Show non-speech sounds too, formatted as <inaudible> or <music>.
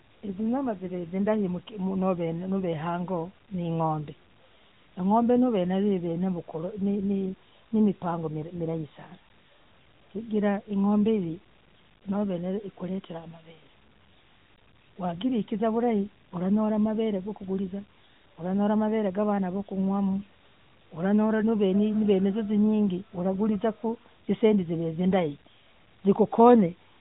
Zimanya zivezah zindai much munopeni hagoo ning'ombe in g'ombe navenayoo hiv namipangoo hindai sana chigirah ing'ombe hii novenayoo ukuletera maver wakwigizaa vulai ulanyolah maver wakwigizaa ulanyolah maver <hesitation> gaavanah yoyoyo kunywaaku ulanyolah navenaziyoo zinyingii wagulizakuh zisendii zivezaa zindai zikukony